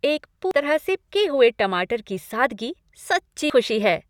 एक पूरी तरह से पके हुए टमाटर की सादगी सच्ची खुशी है।